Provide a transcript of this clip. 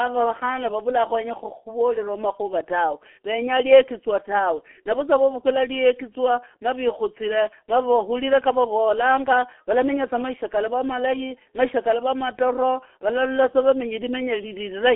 vavaa vakhana vavula venyakurolelwa makuva tawe, renyaa ryenizwa tawe, navuza nivavugula lyenizwa, marikuzire, mavahurire ga vavoranga varamenya za maisha arara za malai, maisha garara matoro, valallaza vamenyi limenya lilirai.